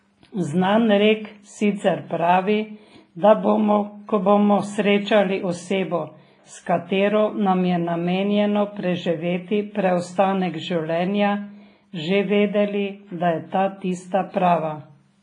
Znan rek sicer pravi, da bomo, ko bomo srečali osebo, s katero nam je namenjeno preživeti preostanek življenja, že vedeli, da je ta tista prava.